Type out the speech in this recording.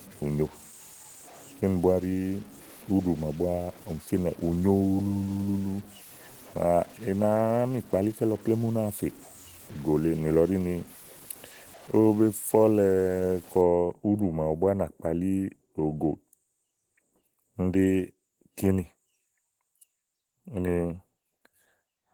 ù nyo kíni búá ɖi ú ɖù màá búá ɔmi fínɛ̀ ù nyo ulu lu lululu màa ì nàá mi kpàa lí kélɔ plémú ú nàà fèé ìgò lèeè nìlɔ ɖí ni ówó be fe ɔ̀lɛ kɔ ú ɖù màawu búá nàkpalí òwo goò úni ɖi kínì úni